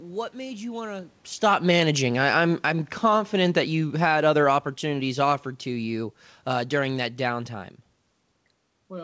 what made you want to stop managing? I, am I'm, I'm confident that you had other opportunities offered to you uh, during that downtime. Well,